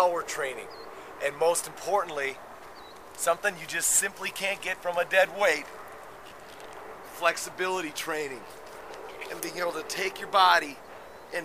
power training, and most importantly, something you just simply can't get from a dead weight, flexibility training. And being able to take your body and